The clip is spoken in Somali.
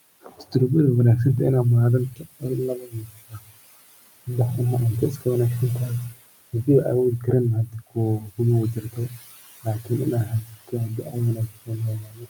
Strawberry wey wanag santahay inaa malinki laba ama sedex ina cunto wey iska wanag santahy ,hadi aaba awodhi karina kumaba jirto . Lakin hada heysato inaa